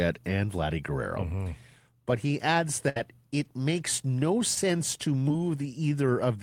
and Vladdy Guerrero. Mm-hmm. But he adds that it makes no sense to move the either of